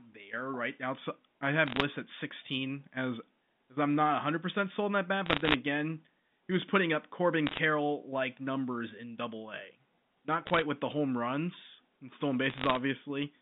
there, right outside. I had Bliss at 16 as, as I'm not 100% sold on that bat, but then again, he was putting up Corbin Carroll like numbers in double A. Not quite with the home runs and stolen bases, obviously,